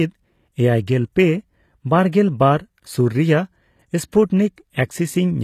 ,ᱮᱭᱟᱭᱜᱮᱞ ᱯᱮ ,ᱵᱟᱨᱜᱮᱞ ᱵᱟᱨ ᱥᱩᱨ ᱨᱮᱭᱟᱜ ᱥᱯᱩᱴᱱᱤᱠ ᱮᱠᱥᱤᱱᱤᱧ